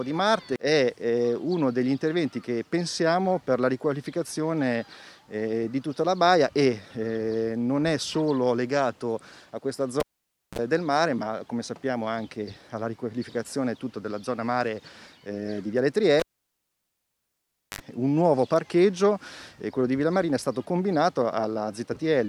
di Marte è eh, uno degli interventi che pensiamo per la riqualificazione eh, di tutta la baia e eh, non è solo legato a questa del, mare ma come sappiamo anche alla riqualificazione tutta della zona mare eh, di Viale Trieste un nuovo parcheggio, eh, quello di Villa Marina, è stato combinato alla ZTL,